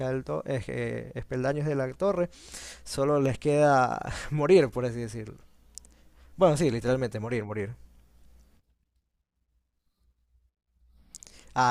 escalto- es- eh, espeldaños de la torre, solo les queda morir, por así decirlo. Bueno, sí, literalmente, morir, morir. Ah,